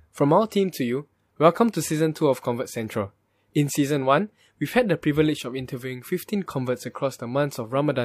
From our team to you, welcome to season 2 of Convert Central. In season 1, we've had the privilege of interviewing 15 converts across the months of Ramadan